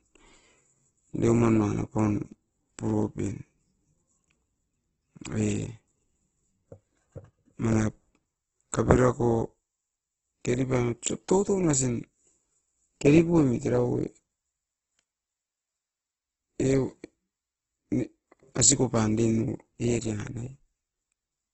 deu manuan apaun puro pep. E- manap kaperako keri pam totonasin keri poimit era asikopan area wan,